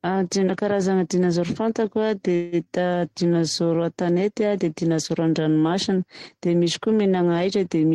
Karazagna dinôsôro fantako a dia dinôzôro an-tanety a dia dinôzôro an-dranomasigna. Dia misy koa mihinagna ahitra dia